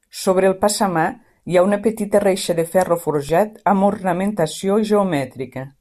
Sobre el passamà hi ha una petita reixa de ferro forjat amb ornamentació geomètrica.